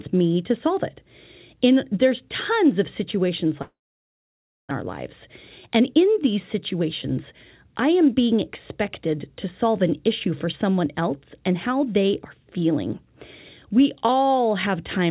me to solve it. In, there's tons of situations our lives. And in these situations, I am being expected to solve an issue for someone else and how they are feeling. We all have times